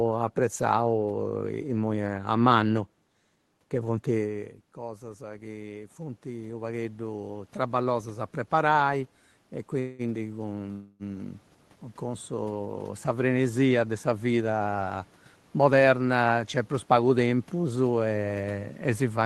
aprezau imui a mannu ca funt cosas chi funt u' pagheddu traballosas a preparai e quindi cun cun su sa frenesia de sa vida moderna nc'est prus pagu tempus e in prus si